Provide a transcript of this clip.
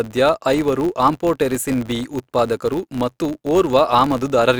ಸದ್ಯ ಐವರು amphotericin B ಉತ್ಪಾದಕರು ಮತ್ತು ಓರ್ವ ಆಮದುದಾರರಿದ್ದಾರೆ.